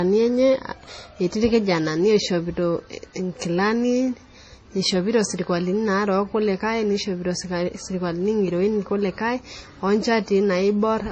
enye. Etii irkijanani oishopita inkilani, ishopito irsikuakini narok wolikae loishiopito irsukualini ng'iroin irkulikae , onchatin naibor.